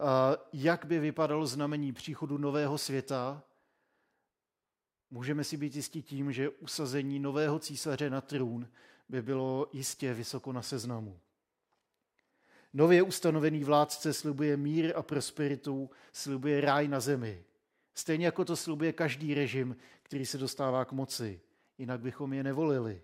jak by vypadalo znamení příchodu nového světa, Můžeme si být jistí tím, že usazení nového císaře na trůn by bylo jistě vysoko na seznamu. Nově ustanovený vládce slibuje mír a prosperitu, slibuje ráj na zemi. Stejně jako to slibuje každý režim, který se dostává k moci, jinak bychom je nevolili.